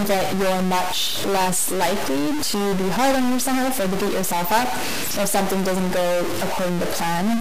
that you're much less likely to be hard on yourself or to beat yourself up if something doesn't go according to plan,